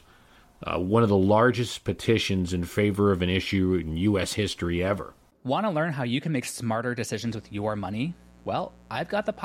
uh, one of the largest petitions in favor of an issue in U.S. history ever. Want to learn how you can make smarter decisions with your money? Well, I've got the